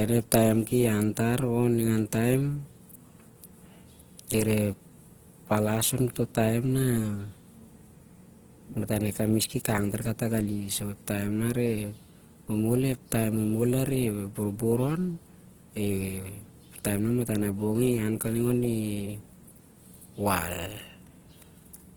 nah ep taem ki- an- tar o- ningan taem, di- reh palas na matan a kamis ki kang tar kata gali.